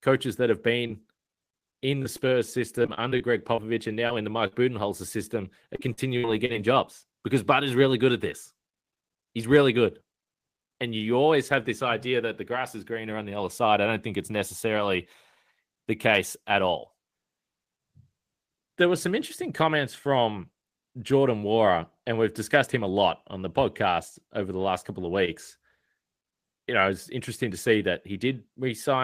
coaches that have been in the Spurs system under Gregg Popovich and now in the Mike Budenholzer system are continually getting jobs because Bud is really good at this. He's really good. And you always have this idea that the grass is greener on the other side. I don't think it's necessarily the case at all there were some interesting comments from Jordan Nwora, and we've discussed him a lot on the podcast over the last couple of weeks. You know, was interesting to see that he did re-sign